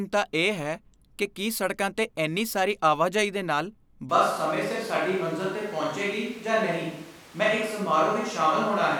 ਚਿੰਤਾ ਇਹ ਹੈ ਕਿ ਕੀ ਸੜਕਾਂ 'ਤੇ ਇੰਨੀ ਸਾਰੀ ਆਵਾਜਾਈ ਦੇ ਨਾਲ ਬੱਸ ਸਮੇਂ ਸਿਰ ਸਾਡੀ ਮੰਜ਼ਿਲ 'ਤੇ ਪਹੁੰਚੇਗੀ ਜਾਂ ਨਹੀਂ। ਮੈਂ ਇੱਕ ਸਮਾਰੋਹ ਵਿੱਚ ਸ਼ਾਮਲ ਹੋਣਾ ਹੈ।